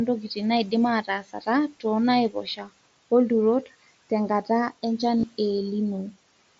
toontokitin naidim ataasata too naiposhaa olturot tenkata enchan e El nino